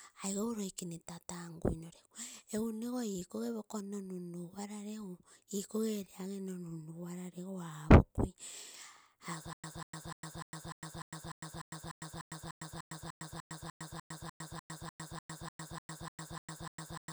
agou loi kere tata nguino legu, egu nnego igikoge poko nno nun nugala lepu oriage nno nun nunguara apolau aga nunnugui